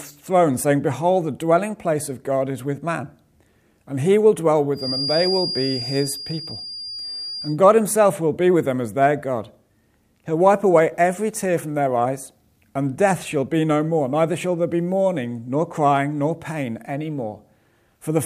throne saying, Behold, the dwelling place of God is with man, and he will dwell with them, and they will be his people. And God himself will be with them as their God. He'll wipe away every tear from their eyes, and death shall be no more, neither shall there be mourning, nor crying, nor pain any more, for the